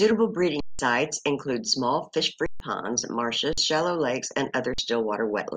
Suitable breeding sites include small fish-free ponds, marshes, shallow lakes and other still-water